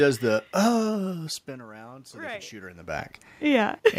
does the oh spin around so right. they can shoot her in the back. Yeah.